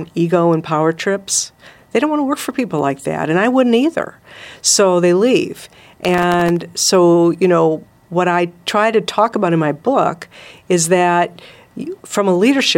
ego and power trips. They don't want to work for people like that, and I wouldn't either. So they leave. And so, you know, what I try to talk about in my book is that from a leadership